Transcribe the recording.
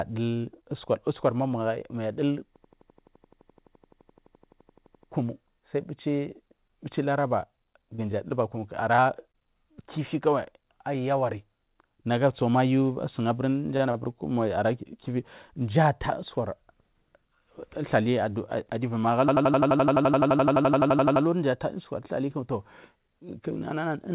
dul asukwar mal sal kum sai bichi laraba kumji dulba kum ara kifi kawal ara yawari nagu atsugu ayu sugu buri kum mai ara mji a tar usukwar uthalimal adiviu mai magu uli usukwar uthali to